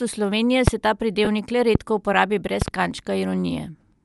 Slovenije se ta pridevnik le redko uporabi brez kančka ironije.